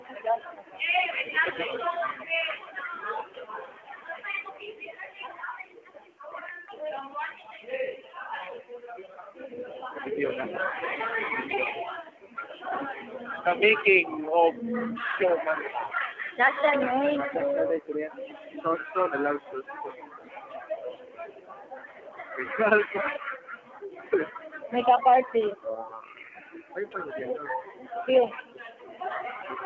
yun. The making of showman. That's the name. So, so, the love so, so. Makeup artist. Ayun.